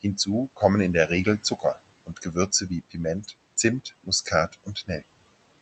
Hinzu kommen in der Regel Zucker und Gewürze wie Piment, Zimt, Muskat und Nelken.